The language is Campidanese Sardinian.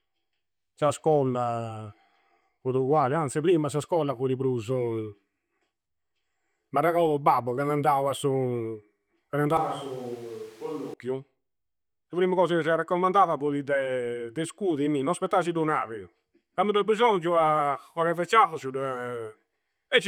Sa scolla fudi ugualli. Anzi, prima sa scolla fudi prusu. M'arragodu babbu candu andau a su. Candu andau a su colloquiu, su primmu cosa chi sia reccommandau ca fudi de de scudi, mì. No aspettai a si du narri. Candu du è bisongiu a ua carda è ciaffu ci du a eh! Ci